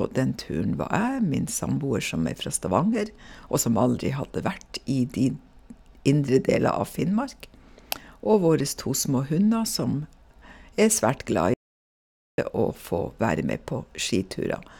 den turen var jeg, min samboer som er fra Stavanger, og som aldri hadde vært i de indre deler av Finnmark, og våre to små hunder, som er svært glad og få være med på skiturer